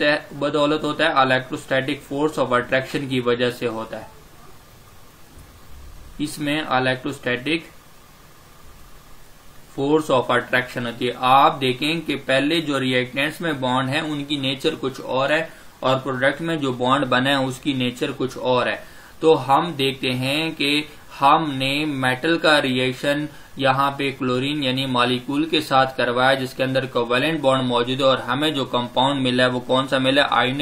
है बदौलत होता है इलेक्ट्रोस्टैटिक फोर्स ऑफ अट्रैक्शन की वजह से होता है इसमें अलेक्ट्रोस्टैटिक फोर्स ऑफ अट्रैक्शन होती है आप देखें कि पहले जो रिएक्टेंट्स में बॉन्ड है उनकी नेचर कुछ और है और प्रोडक्ट में जो बॉन्ड बना है उसकी नेचर कुछ और है तो हम देखते हैं कि हमने मेटल का रिएक्शन यहाँ पे क्लोरीन यानी मालिकूल के साथ करवाया जिसके अंदर कोवेलेंट बॉन्ड मौजूद है और हमें जो कंपाउंड मिला है वो कौन सा मिला है आयनिक